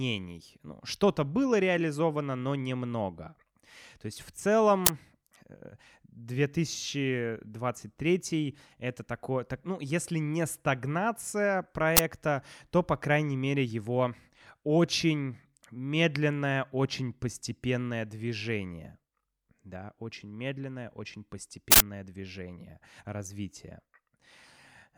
изменений. Ну, что-то было реализовано, но немного. То есть в целом 2023 это такое, так, ну, если не стагнация проекта, то, по крайней мере, его очень медленное, очень постепенное движение. Да, очень медленное, очень постепенное движение, развитие.